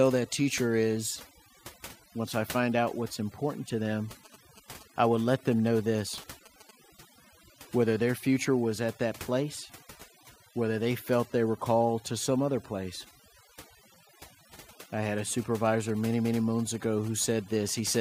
tell that teacher is once I find out what's important to them, I would let them know this whether their future was at that place whether they felt they were called to some other place. I had a supervisor many, many moons ago who said this. He said,